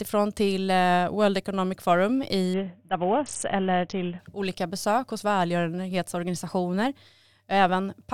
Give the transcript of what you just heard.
alltifrån till eh, World Economic Forum i Davos eller till olika besök hos välgörenhetsorganisationer. Även